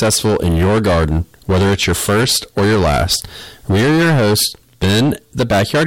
successful in your garden, whether it's your first or your last. We are your hosts, Ben, the Backyard